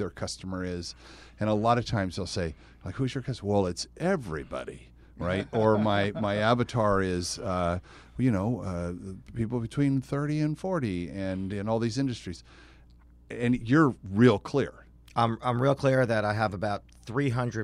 their customer is, and a lot of times they'll say like, "Who's your customer?" Well, it's everybody, right? or my my avatar is, uh, you know, uh, people between 30 and 40, and in all these industries, and you're real clear. I'm I'm real clear that I have about 300